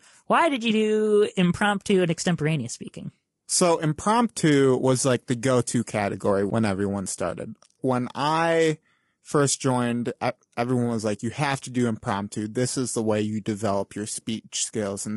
Why did you do impromptu and extemporaneous speaking? So, impromptu was like the go to category when everyone started. When I first joined, everyone was like, you have to do impromptu. This is the way you develop your speech skills, and